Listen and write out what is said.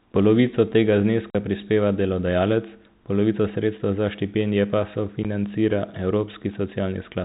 Polovico tega zneska prispeva delodajalec, polovico sredstev za štipendije pa sofinancira Evropski socialni